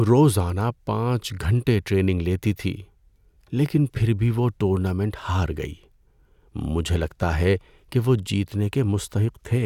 روزانہ پانچ گھنٹے ٹریننگ لیتی تھی لیکن پھر بھی وہ ٹورنامنٹ ہار گئی۔ مجھے لگتا ہے کہ وہ جیتنے کے مستحق تھے۔